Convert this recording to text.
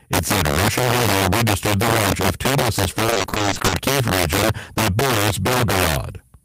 It said Russian radar registered the launch of two missiles from Ukraine's Kharkiv region that borders Belgorod.